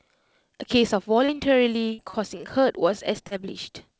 A case of voluntarily causing hurt was established